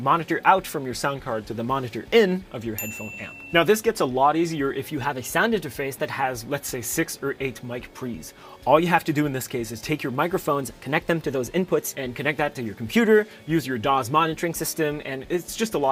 monitor out from your sound card to the monitor in of your headphone amp. Now this gets a lot easier if you have a sound interface that has, let's say, six or eight mic pre's. All you have to do in this case is take your microphones, connect them to those inputs, and connect that to your computer, use your DAW's monitoring system, and it's just a lot